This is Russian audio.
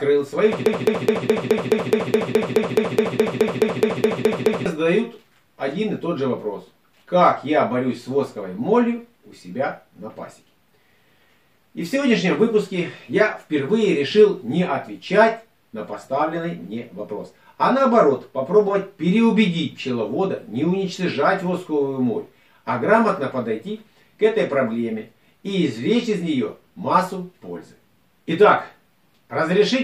открыл свою тетрадь задают один и тот же вопрос. Как я борюсь с восковой молью у себя на пасеке? И в сегодняшнем выпуске я впервые решил не отвечать на поставленный мне вопрос, а наоборот попробовать переубедить пчеловода не уничтожать восковую моль, а грамотно подойти к этой проблеме и извлечь из нее массу пользы. Итак, разрешите